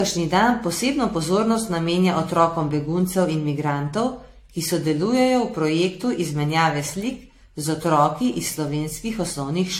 Letošnji dan posebno pozornost namenja otrokom beguncev in migrantov, ki sodelujejo v projektu izmenjave slik z otroki iz slovenskih osnovnih